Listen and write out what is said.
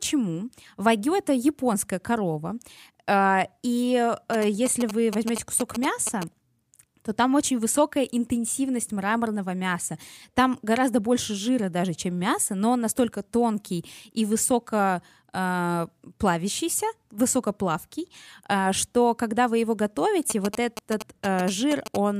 почему. Вагю это японская корова, а, и а, если вы возьмете кусок мяса то там очень высокая интенсивность мраморного мяса. Там гораздо больше жира даже, чем мясо, но он настолько тонкий и высоко а, плавящийся, высокоплавкий, э, что когда вы его готовите, вот этот а, жир, он